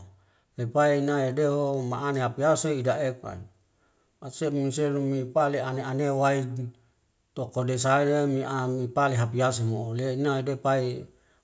lepai na hedeho ma'ane hapiase idaepan, mase miselu miple ane anea waid toko desai de mia mipale hapiase mo'o le naide pai